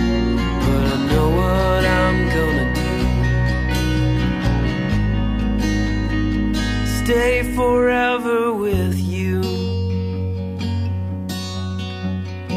forever